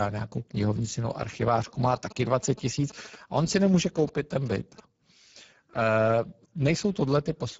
nějakou knihovnici nebo archivářku, má taky 20 tisíc a on si nemůže koupit ten byt. Uh, nejsou tohle ty